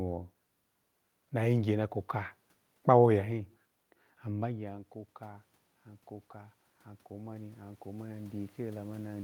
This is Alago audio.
wo nayigye na koka kpa wogahi, abagye akoka, akoka akomani, komani, adiyika ela, omani, adiyika